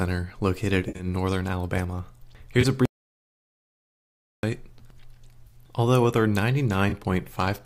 Center located in northern Alabama. Here's a brief website. Although other 99.5%